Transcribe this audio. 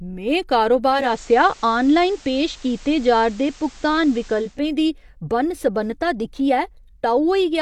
में कारोबार आसेआ आनलाइन पेश कीते जा'रदे भुगतान विकल्पें दी बन्न सबन्नता दिक्खियै टऊ होई